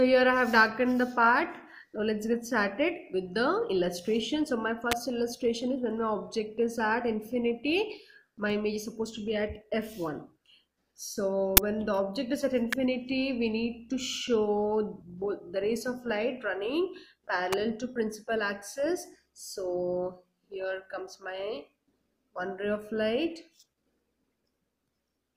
here I have darkened the part now let's get started with the illustration so my first illustration is when my object is at infinity my image is supposed to be at f1 so when the object is at infinity we need to show both the rays of light running parallel to principal axis so here comes my one ray of light